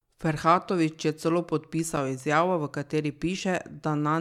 Ferhatović je celo podpisal izjavo, v kateri piše, da nanj